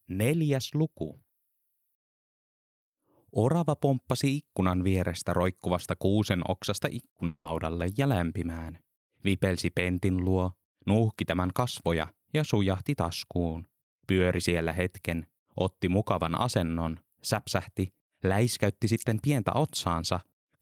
Neljäs luku. Orava pomppasi ikkunan vierestä roikkuvasta kuusen oksasta ikkunalaudalle ja lämpimään. Vipelsi pentin luo, nuuhki tämän kasvoja ja sujahti taskuun. Pyöri siellä hetken, otti mukavan asennon, säpsähti, läiskäytti sitten pientä otsaansa,